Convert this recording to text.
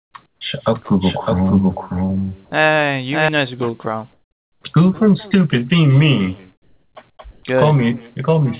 Shut up, Google Chrome. Hey, you be nice to Google Chrome. Google Chrome's stupid. It's being mean. Good. Call me. You call me